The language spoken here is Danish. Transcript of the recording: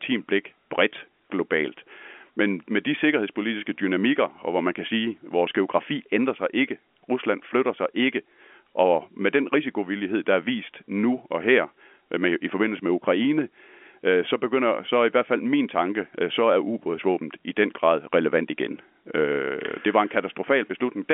maritimt blik bredt globalt. Men med de sikkerhedspolitiske dynamikker, og hvor man kan sige, at vores geografi ændrer sig ikke, Rusland flytter sig ikke, og med den risikovillighed, der er vist nu og her øh, med, i forbindelse med Ukraine, Øh, så begynder, så i hvert fald min tanke, øh, så er ubådsvåbent i den grad relevant igen. Øh, det var en katastrofal beslutning